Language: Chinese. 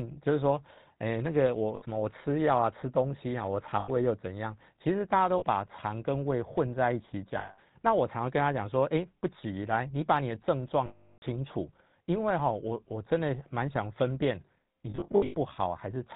就是说，哎，那个我什么，我吃药啊，吃东西啊，我肠胃又怎样？其实大家都把肠跟胃混在一起讲，那我常常跟他讲说，哎，不急，来，你把你的症状清楚，因为哈，我我真的蛮想分辨。你是胃不好还是